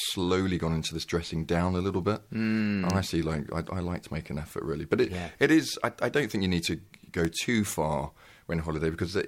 slowly gone into this dressing down a little bit. Mm. And I see, like I, I, like to make an effort really, but it yeah. it is. I, I, don't think you need to go too far when holiday because it's.